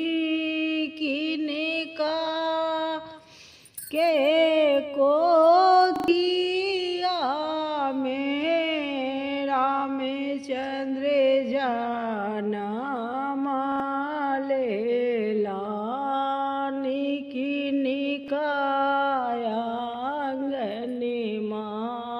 কিনে কা কে কোখী चंद्र जाना माले लानी की निकायांगनी माँ